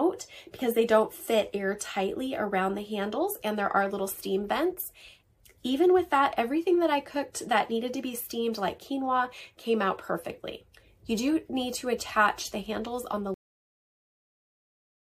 out because they don't fit airtightly around the handles and there are little steam vents. Even with that, everything that I cooked that needed to be steamed like quinoa came out perfectly. You do need to attach the handles on the